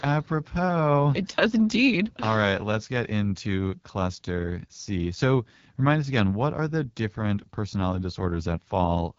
apropos. it does indeed. All right, let's get into cluster C. So, Remind us again, what are the different personality disorders that fall